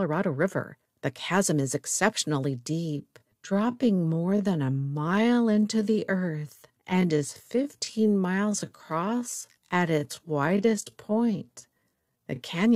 Colorado River. The chasm is exceptionally deep, dropping more than a mile into the earth, and is 15 miles across at its widest point. The canyon